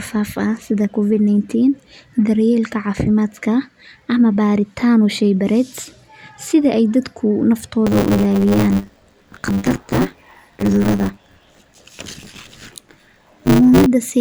faafaa sidha covic 19 ama daryelka cafimadka, ama baritaan o sheybared sidha ay dadka naftoda uilaliyan, qatarta cuduradaa, mixiimada